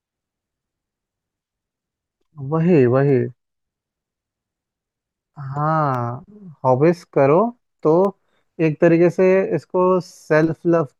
वही वही हाँ हॉबीज करो तो एक तरीके से इसको सेल्फ लव